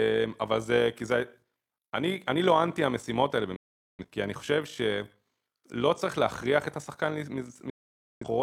אמ, אבל זה, כי זה, אני, אני לא אנטי המשימות האלה כי אני חושב שלא צריך להכריח את השחקן מצד לחרוש